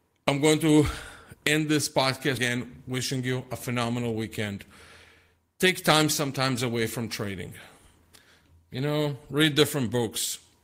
i'm going to end this podcast again wishing you a phenomenal weekend. Take time sometimes away from trading. You know, read different books,